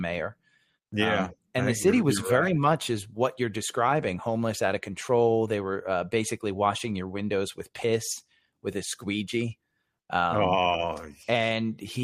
mayor. Yeah. Um, and the city was very much is what you're describing homeless, out of control. They were uh, basically washing your windows with piss, with a squeegee. Um, oh. And he